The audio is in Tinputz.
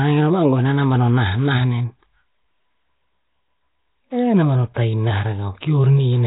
nen nom angue anamban o nah nah nen. E anamban o tai nah rakah, o keor ni